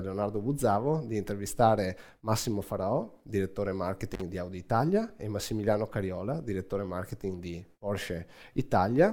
Leonardo Buzzavo, di intervistare Massimo Farao, direttore marketing di Audi Italia, e Massimiliano Cariola, direttore marketing di Porsche Italia,